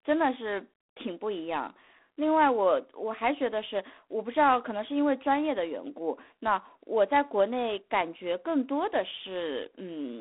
真的是挺不一样。另外我，我还觉得是，我不知道，可能是因为专业的缘故，那我在国内感觉更多的是，嗯，